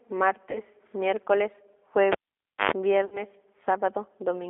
martes, miércoles, jueves, viernes sábado, domingo.